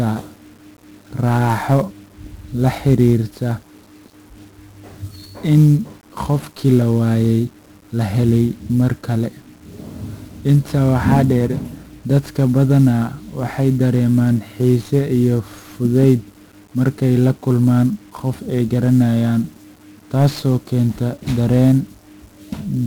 rahoo laharirta in gofki lawayey lahelay markale, inta waxa deer dad badana waxay dareman hiiso iyo fuded markay lakulman gof ay garanayan, taas oo kenta daren